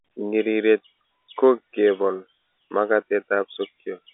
Ng'iriret ko kebol makatetab sokiot.